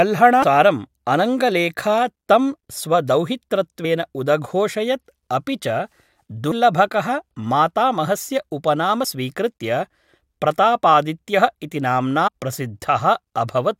कल्हणानुसारम्, अनङ्गलेखा तं स्वदौहित्रत्वेन उदघोषयत् अपि च दुर्लभकः मातामहस्य उपनाम स्वीकृत्य प्रतापादित्यः इति नाम्ना प्रसिद्धः अभवत्।